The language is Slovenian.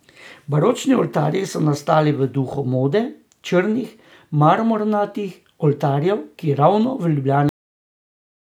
Baročni oltarji so nastali v duhu mode črnih marmornatih oltarjev, ki je ravno v Ljubljani